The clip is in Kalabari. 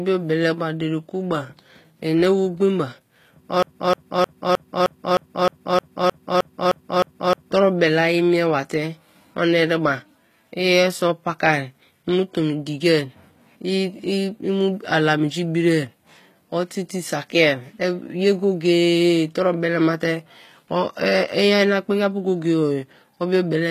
bio bele ba dereku ba, i owu gbein ba, o toru bele a mie ba te omna ereba, iyeriso pakai mu tomi diki-a, i mu ala menji birie-e, i mu ala menji biri-e, o tei tei saki a, ye go-go-e torubele ma te i na kpeki apu go-go-e o bio bele,